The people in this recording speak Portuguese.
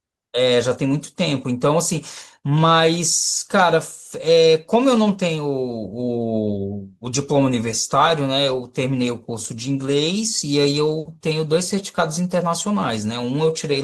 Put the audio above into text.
É, já tem muito tempo, então assim, mas, cara, f- é, como eu não tenho o, o- o diploma universitário, né? Eu terminei o curso de inglês e aí eu tenho dois certificados internacionais, né? Um eu tirei